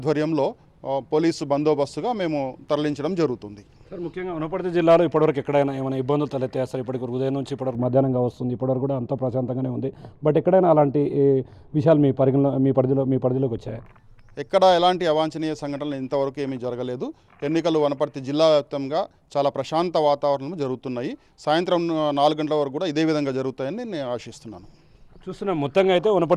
ఆధ్వర్యంలో పోలీసు బందోబస్తుగా మేము తరలించడం జరుగుతుంది సార్ ముఖ్యంగా వనపర్తి జిల్లాలో ఇప్పటివరకు ఎక్కడైనా ఏమైనా ఇబ్బందులు తలెత్తాయా సార్ ఇప్పటికి ఉదయం నుంచి ఇప్పటివరకు మధ్యాహ్నంగా వస్తుంది ఇప్పటివరకు కూడా అంత ప్రశాంతంగానే ఉంది బట్ ఎక్కడైనా అలాంటి విషయాలు మీ పరిగణలో మీ పరిధిలో మీ పరిధిలోకి వచ్చాయి ఎక్కడ ఎలాంటి అవాంఛనీయ సంఘటనలు ఇంతవరకు ఏమీ జరగలేదు ఎన్నికలు వనపర్తి జిల్లా వ్యాప్తంగా చాలా ప్రశాంత వాతావరణం జరుగుతున్నాయి సాయంత్రం నాలుగు గంటల వరకు కూడా ఇదే విధంగా జరుగుతాయని నేను ఆశిస్తున్నాను చూస్తున్నాం మొత్తంగా అయితే వనపర్తి